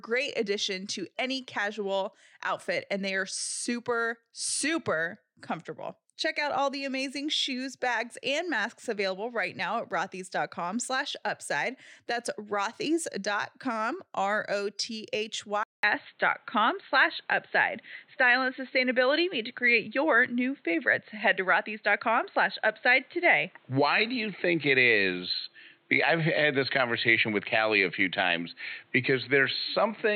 great addition to any casual outfit, and they are super, super comfortable. Check out all the amazing shoes, bags, and masks available right now at rothys.com slash upside. That's rothys.com, R-O-T-H-Y-S dot com slash upside. Style and sustainability meet to create your new favorites. Head to rothys.com slash upside today. Why do you think it is? I've had this conversation with Callie a few times because there's something